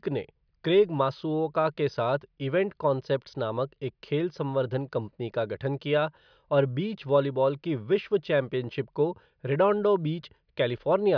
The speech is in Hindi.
ने क्रेग मासुओका के साथ इवेंट कॉन्सेप्ट्स नामक एक खेल संवर्धन कंपनी का गठन किया और बीच वॉलीबॉल की विश्व चैम्पियनशिप को रेडोंडो बीच, कैलिफ़ोर्निया